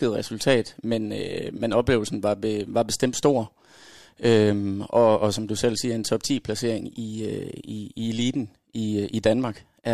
resultat, men, øh, men oplevelsen var, be, var bestemt stor. Øhm, og, og som du selv siger, en top 10-placering i, øh, i, i eliten i, øh, i Danmark